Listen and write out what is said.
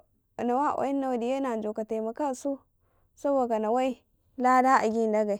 inawa kwayinnau na joka temakasu saboka nawai lada a gi degai,